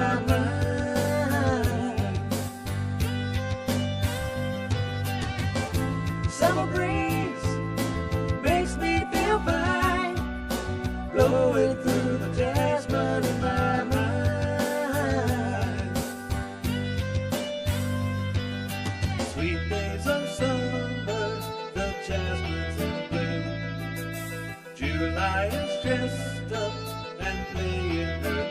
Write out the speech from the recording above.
mind. Summer breeze makes me feel fine.